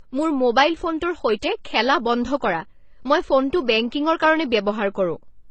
মোৰ মোবাইল ফোনটোৰ সৈতে খেলা বন্ধ কৰা। মই ফোনটো বেংকিঙৰ কাৰণে ব্যৱহাৰ কৰোঁ।